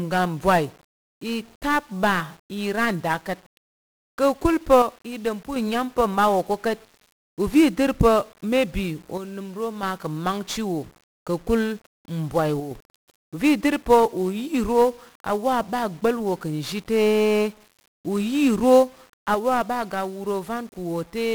uga bwai itaba ira nda ka̱t ka̱kul pa̱ i ɗom pa̱ uya̱m pa̱ mmawo ko ka̱t uva̱ i dər pa̱ maybe onəm nro ma ka̱n mangchi wo ka̱kul mbwai wo uva̱ i dər pa̱ uyi ro awa ɓa bal wo ka̱ nzhi te uyi ro awo ɓa ngga wur ovan ka wo te